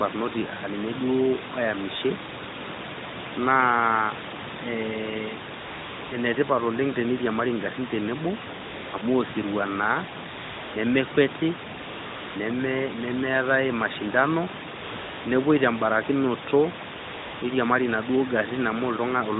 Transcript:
olbarnoti aa ninye duo oyamishe, naa enetipat oleng' teneiriamari ingarin tenebo, amu osirua naa nemekweti, nemeatai mashindano, nepuoi te embarakinoto, neiriamari inaduo garin naa amu